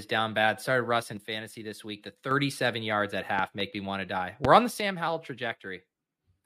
down bad. Started Russ in fantasy this week. The 37 yards at half make me want to die. We're on the Sam Howell trajectory.